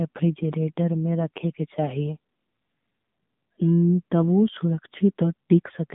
फ्रिज में रखे के चाही। त ऊ सुरक्षित आऊ टिक सके